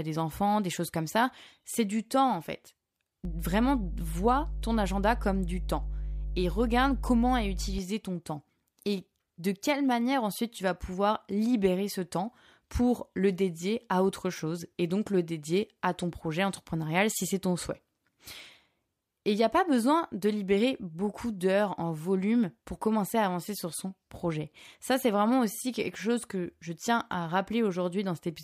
des enfants, des choses comme ça, c'est du temps en fait vraiment vois ton agenda comme du temps et regarde comment est utilisé ton temps et de quelle manière ensuite tu vas pouvoir libérer ce temps pour le dédier à autre chose et donc le dédier à ton projet entrepreneurial si c'est ton souhait. Et il n'y a pas besoin de libérer beaucoup d'heures en volume pour commencer à avancer sur son projet. Ça, c'est vraiment aussi quelque chose que je tiens à rappeler aujourd'hui dans cet épisode